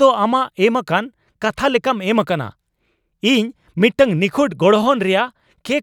ᱫᱚ ᱟᱢᱟᱜ ᱮᱢᱟᱠᱟᱱ ᱠᱟᱛᱷᱟ ᱞᱮᱠᱟᱢ ᱮᱢ ᱟᱠᱟᱱᱟ ᱾ ᱤᱧ ᱢᱤᱫᱴᱟᱝ ᱱᱤᱠᱷᱩᱛ ᱜᱚᱲᱦᱚᱱ ᱨᱮᱭᱟᱜ ᱠᱮᱠ